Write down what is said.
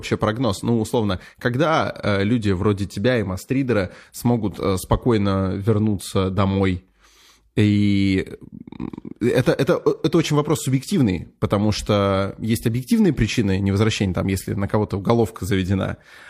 вообще прогноз? Ну, условно, когда э, люди вроде тебя и Мастридера смогут э, спокойно вернуться домой и это, это, это очень вопрос субъективный, потому что есть объективные причины невозвращения, там, если на кого-то уголовка заведена,